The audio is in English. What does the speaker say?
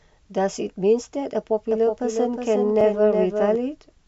does it means that a popular person can never retaliate